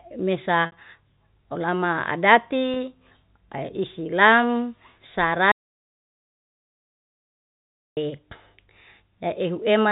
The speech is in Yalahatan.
yanisa olama adati ae isilam, sarani, katolik. Yaehuema